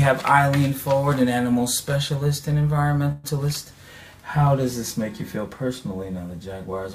have Eileen Ford, an animal specialist and environmentalist. How does this make you feel personally now that jaguars